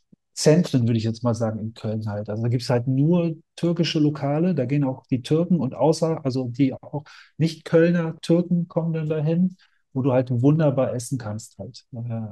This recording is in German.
Zentren, würde ich jetzt mal sagen, in Köln halt. Also da gibt es halt nur türkische Lokale, da gehen auch die Türken und außer, also die auch Nicht-Kölner Türken kommen dann dahin, wo du halt wunderbar essen kannst halt. Ja,